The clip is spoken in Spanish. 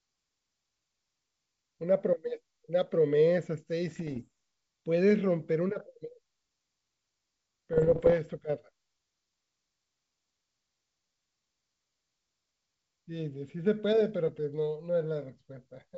Una promesa, una promesa, Stacy. Puedes romper una, pero no puedes tocarla. Sí, sí, sí se puede, pero pues no, no es la respuesta,